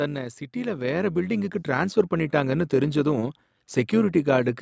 தன்னை சிட்டில வேற பில்டிங்குக்கு டிரான்ஸ்ஃபர் பண்ணிட்டாங்கன்னு தெரிஞ்சதும் செக்யூரிட்டி கார்டுக்கு